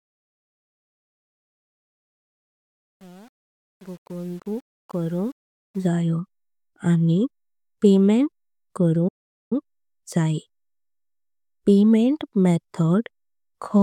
जायो तो बुक। करुंक जायो आणि पेमेंट करुंक जयी पेमेंट मेथड।